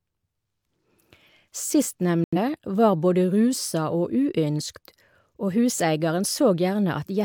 Sistnemnde var både rusa og uynskt, og huseigaren såg gjerne at